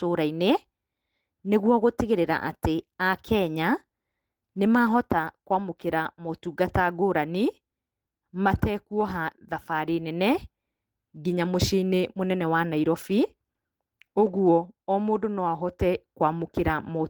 matũra-inĩ, nĩguo gũtigĩrĩra atĩ akenya nĩmahota kwamũkĩra motungata ngũrani matekuoha thabarĩ nene nginya mũciĩ mũnene wa Nairobi. Ũguo o mũndũ no ahote kwamũkĩra